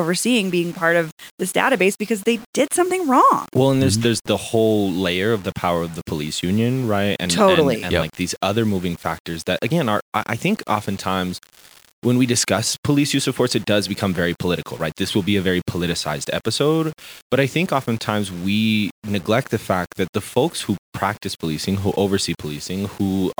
overseeing being part of this database because they did something wrong. Well, and there's mm-hmm. there's the whole layer of the power of the police union, right? And totally, and, and yep. like these other moving factors that again are I think oftentimes when we discuss police use of force, it does become very political, right? This will be a very politicized episode. But I think oftentimes we neglect the fact that the folks who practice policing, who oversee policing, who